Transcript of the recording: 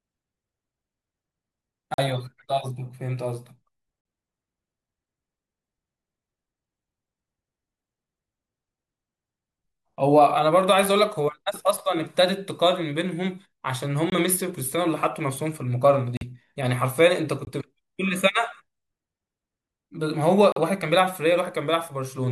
ايوه فهمت قصدك فهمت قصدك هو انا برضو عايز اقول لك هو الناس اصلا ابتدت تقارن بينهم عشان هم ميسي وكريستيانو اللي حطوا نفسهم في المقارنه دي يعني حرفيا انت كنت كل ب- ما هو واحد كان بيلعب في ريال واحد كان بيلعب في برشلونة